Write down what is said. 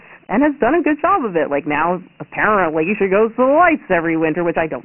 and has done a good job of it. Like now, apparently, she goes to the lights every winter, which I don't